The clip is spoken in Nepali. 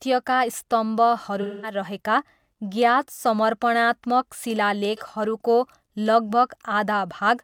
चैत्यका स्तम्भहरूमा रहेका ज्ञात समर्पणात्मक शिलालेखहरूको लगभग आधा भाग